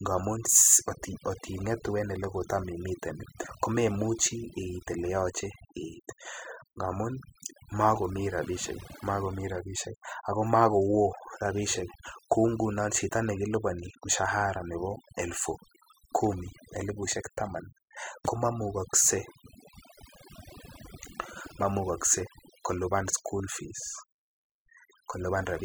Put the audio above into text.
ngamun kot kotingetu en ole kotam imiten ko memuchi iit ele yoche iit ngamun mokomii rabishek ako mokowoo rabishek kouu ngunon chito ne kiliponi mshahara nebo elpu Kumi elipushek Taman ko momuche kolipan school fees kolipan